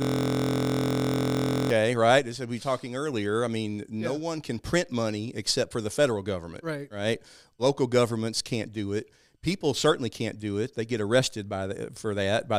Okay, right? As we were talking earlier, I mean, no yeah. one can print money except for the federal government. Right. Right? Local governments can't do it. People certainly can't do it. They get arrested by the, for that by